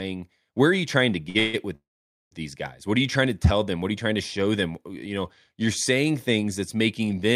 where are you trying to get with these guys? What are you trying to tell them? What are you trying to show them? You know, you're saying things that's making them